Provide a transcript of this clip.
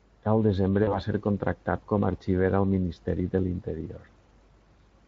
El desembre ser contractat com a arxiver al Ministeri de l'Interior.